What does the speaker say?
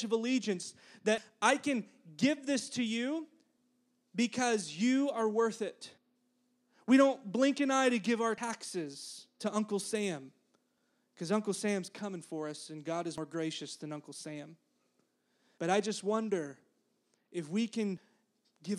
of allegiance that I can give this to you because you are worth it. We don't blink an eye to give our taxes to Uncle Sam because Uncle Sam's coming for us and God is more gracious than Uncle Sam. But I just wonder if we can give